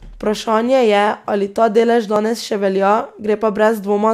Vprašanje je, ali ta delež danes še velja, gre pa brez dvoma